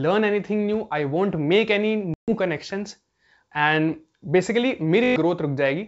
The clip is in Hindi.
learn anything new I won't make any new connections and basically मेरी ग्रोथ रुक जाएगी